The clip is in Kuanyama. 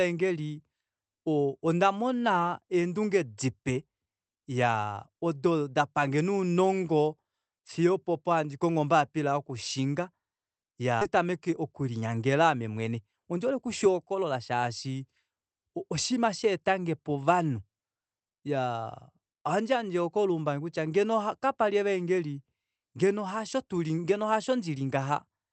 pevaengeli o ondamona eendunge dipe iyaa odo dapange nounongo fiyo opopo handi kongo ombapila yokushinga iyaa nditameke okulinyangela ame mwene ondihole oku shihokolola shaashi oshinima sha etange povanhu iyaa ohandiyandje ehokololo umbangi kutya ngeno kapali evaengeli ngeno hasho ndili ngaha